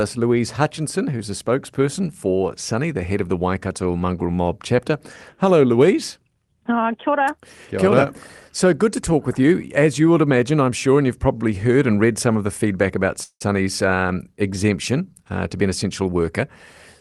us, Louise Hutchinson, who's a spokesperson for Sonny, the head of the Waikato Mongrel Mob chapter. Hello, Louise. Oh, kia ora. Kia ora. So good to talk with you. As you would imagine, I'm sure, and you've probably heard and read some of the feedback about Sonny's um, exemption uh, to be an essential worker. A